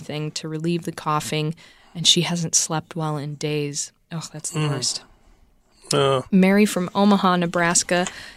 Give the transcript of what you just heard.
anything to relieve the coughing, and she hasn't slept well in days. Oh, that's the mm. worst. Uh. Mary from Omaha, Nebraska,